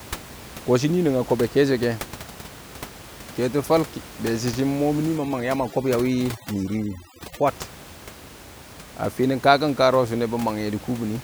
kɔshɪ ninəng a kɔbbɛ kɛshɛ kɛ, kɛtu fwal bɛ shɪ shɪ ɪng mɔ mɪ ya ma kɔbbɛ nɪ nɪ wɪɪ. Kwaad a fɪnɪn kakɪn karʊwa shʊ bɪ mang yɛ dɪ kubini.